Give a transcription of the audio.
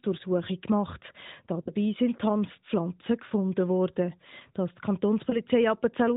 Hausdurchsuchung gemacht. Dabei sind Hanfpflanzen gefunden worden. Dass die Kantonspolizei